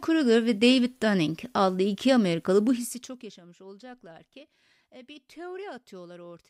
Kruger ve David Dunning adlı iki Amerikalı bu hissi çok yaşamış olacaklar ki e, bir teori atıyorlar ortaya.